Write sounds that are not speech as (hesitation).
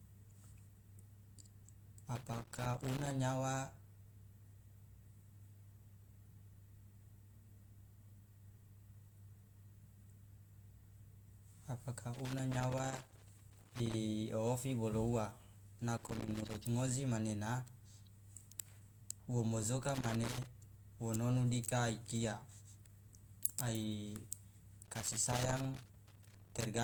(hesitation) apaka una nyawa (hesitation) apaka una nyawa iofi bolo uwa nako menurut ngoji manena womojoka mane wo nonu dika ai kia ai kasi sayang tergantung